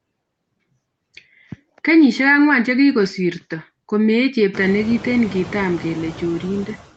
kenyisieg angwan chegisirto, komee chepto negiten ingetam kole chorindet